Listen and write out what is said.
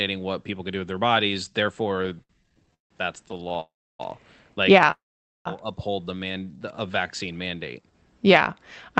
what people can do with their bodies. Therefore, that's the law. Like, yeah. uphold the man a vaccine mandate." Yeah,